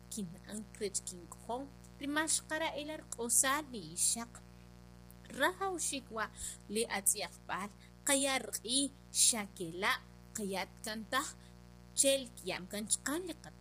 kinna'an reech kinkojon rimal xaqara' ela' riq'osaal li ixaq rajawxiik b'la' li atz'yaqb'al qaya' riq'iij xa' kela' qaya't kaan taj chel kiya'am kaan chaqan li qate't